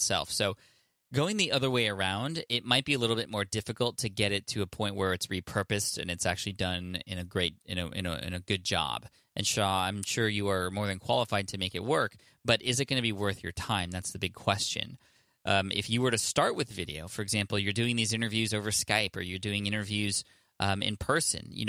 itself. So Going the other way around, it might be a little bit more difficult to get it to a point where it's repurposed and it's actually done in a great, in a, in a, in a good job. And Shaw, I'm sure you are more than qualified to make it work, but is it going to be worth your time? That's the big question. Um, if you were to start with video, for example, you're doing these interviews over Skype or you're doing interviews um, in person, you